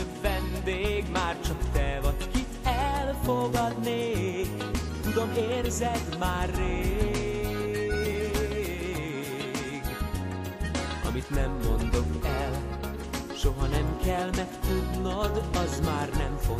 több vendég, már csak te vagy, kit elfogadnék Tudom, érzed már rég Amit nem mondok el, soha nem kell tudnod, az már nem